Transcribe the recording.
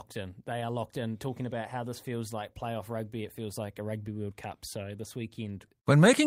in. They are locked in. Talking about how this feels like playoff rugby, it feels like a Rugby World Cup. So this weekend. When making